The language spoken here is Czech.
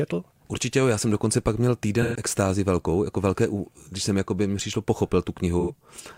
četl? Určitě jo, já jsem dokonce pak měl týden extázy velkou, jako velké, když jsem jakoby mi přišlo pochopil tu knihu,